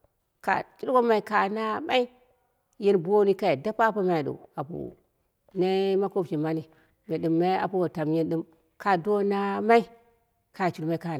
ka shulwomamai ka namai, yeni bomni kai depe apomai dou apowu, nai makopshi mani, me ɗɨm nai apowo kanyan ɗɨm, iha do namai, ka shulmai ka